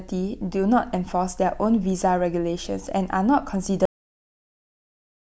do not enforce their own visa regulations and are not considered